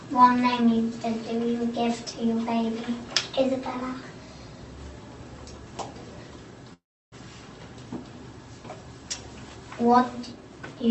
What name do you give to your baby? Isabella. What do